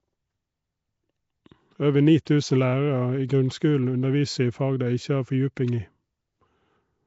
Over 9.000 lærarar i grunnskulen underviser i fag dei ikkje har fordjuping i.